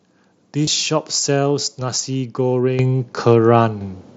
this shop sells Nasi Goreng Kerang